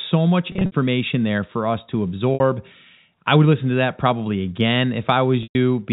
so much information there for us to absorb. I would listen to that probably again if I was you,